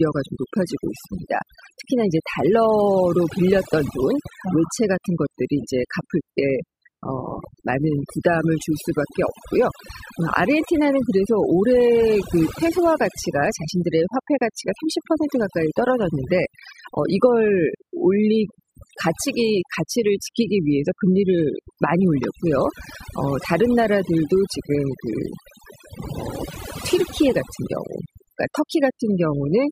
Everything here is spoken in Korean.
우려가 좀 높아지고 있습니다. 특히나 이제 달러로 빌렸던 돈, 아. 외채 같은 것들이 이제 갚을 때 어, 많은 부담을 줄 수밖에 없고요. 어, 아르헨티나는 그래서 올해 그 페소화 가치가 자신들의 화폐 가치가 30% 가까이 떨어졌는데 어, 이걸 올리 가치기 가치를 지키기 위해서 금리를 많이 올렸고요. 어, 다른 나라들도 지금 그 어, 튀르키예 같은 경우, 그러니까 터키 같은 경우는